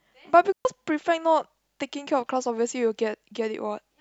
but because prefect not taking care of class obviously you will get get it what